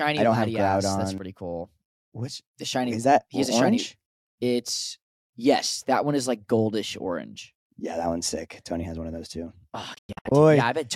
shiny. I don't have Groudon. That's pretty cool. Which the shiny is that? He's orange? a shiny. It's yes. That one is like goldish orange. Yeah, that one's sick. Tony has one of those too. Oh yeah, yeah. I bet